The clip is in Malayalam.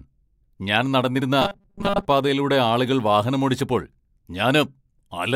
ഞാൻ നടന്നിരുന്ന നടപ്പാതയിലൂടെ ആളുകൾ വാഹനമോടിച്ചപ്പോൾ ഞാന് അലറി.